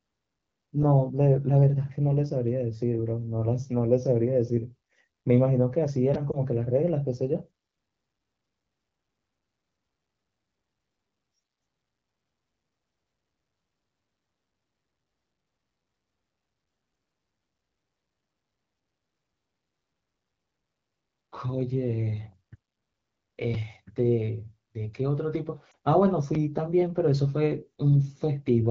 No, le- la verdad es que no le sabría decir, bro. No las, no le sabría decir. Me imagino que así eran como que las reglas, qué sé yo. Oye, este, ¿de qué otro tipo? Ah, bueno, fui también, pero eso fue un festival,